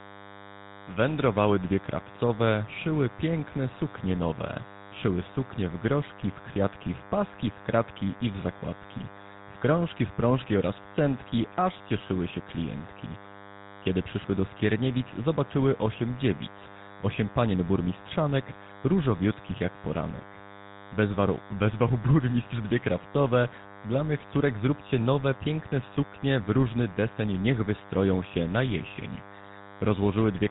Wędrowały dwie krawcowe, szyły piękne suknie nowe. Szyły suknie w groszki, w kwiatki, w paski, w kratki i w zakładki. W krążki, w prążki oraz w centki, aż cieszyły się klientki. Kiedy przyszły do Skierniewic, zobaczyły osiem dziewic, osiem panien burmistrzanek, różowiutkich jak poranek. Wezwał, wezwał burmistrz dwie krawcowe, dla mych córek zróbcie nowe, piękne suknie w różny deseń, niech wystroją się na jesień rozłożyły dwie